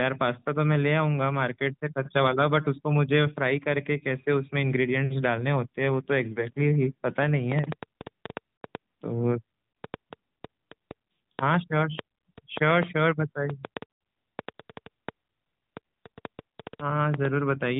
यार पास्ता तो मैं ले आऊंगा मार्केट से कच्चा वाला बट उसको मुझे फ्राई करके कैसे उसमें इंग्रेडिएंट्स डालने होते हैं वो तो एग्जैक्टली exactly ही पता नहीं है तो हाँ श्योर श्योर श्योर बताइए हाँ हाँ जरूर बताइए